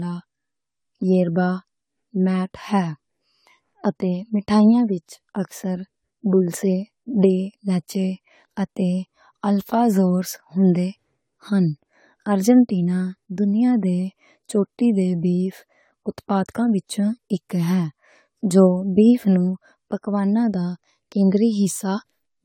یربا ماتے ہے۔ اتے مٹھائیاں وِچ اکثر دُلسے دے لیچے اتے الفازولز ہُندے ہن۔ ارجنٹینا دنیا دے چوٹی دے بیف اتپادکاں وِچ اک ہے۔ جو بیف نوں پکواناں دا کندری حصہ